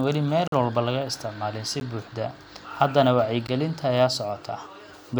wali meel walba laga isticmaalin si buuxda, haddana wacyigelinta ayaa socota,